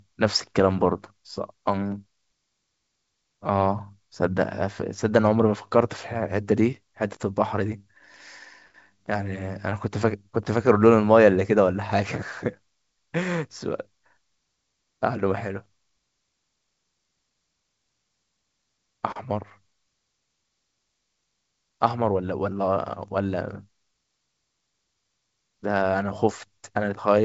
نفس الكلام برضه ص- أم. اه صدق ف- صدق انا عمري ما فكرت في الحته دي حته البحر دي يعني انا كنت فاكر كنت فاكر لون المايه اللي كده ولا حاجه سؤال معلومه حلو احمر احمر ولا ولا ولا ده انا خفت انا اتخيل